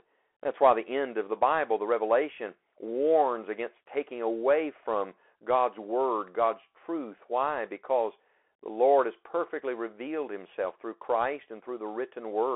That's why the end of the Bible, the Revelation, warns against taking away from God's Word, God's truth. Why? Because the Lord has perfectly revealed Himself through Christ and through the written Word.